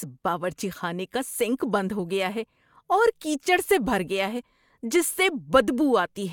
باورچی خانے کا سنک بند ہو گیا ہے اور کیچڑ سے بھر گیا ہے جس سے بدبو آتی ہے۔